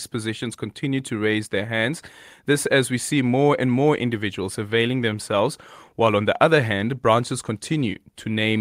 positions continue to raise their hands. This, as we see more and more individuals availing themselves while on the other hand, branches continue to name